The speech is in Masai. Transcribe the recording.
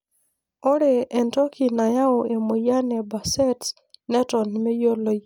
Ore entoki nayau emoyian e Behcets neton meyioloi.